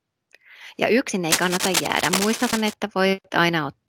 Ja yksin ei kannata jäädä. Muistathan, että voit aina ottaa